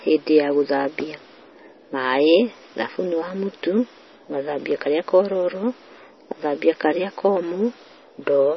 hĩndĩ ya gũthambia: maaĩ, thabuni wa mũtu, gathambia karĩa kororo, gathambia karĩa komũ ,ndoo.